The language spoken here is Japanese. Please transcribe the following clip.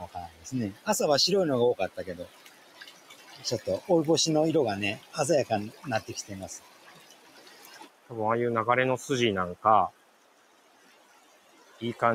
わからないですね朝は白いのが多かったけどちょっと追い星の色がね鮮やかになってきています多分ああいう流れの筋なんかいい感